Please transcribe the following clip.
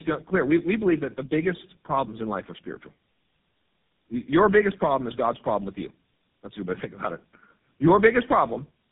be clear. We, we believe that the biggest problems in life are spiritual. Your biggest problem is God's problem with you. That's a good way to think about it. Your biggest problem